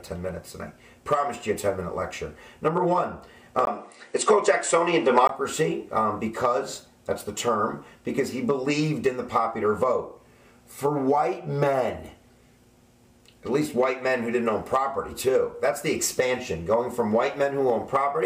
10 minutes and I promised you a 10 minute lecture. Number one, um, it's called Jacksonian democracy um, because, that's the term, because he believed in the popular vote. For white men, at least white men who didn't own property too. That's the expansion, going from white men who own property